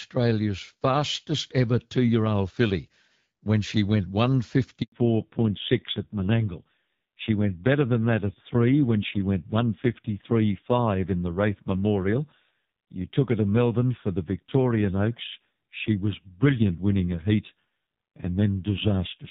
Australia's fastest ever two year old filly when she went 154.6 at Menangle. She went better than that at three when she went 153.5 in the Wraith Memorial. You took her to Melbourne for the Victorian Oaks. She was brilliant winning a heat and then disaster